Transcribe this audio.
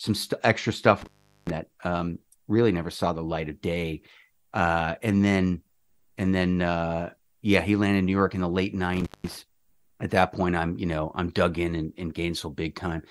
some st- extra stuff that um, really never saw the light of day. Uh, and then, and then, uh, yeah, he landed in New York in the late '90s. At that point, I'm, you know, I'm dug in in, in Gainesville big time,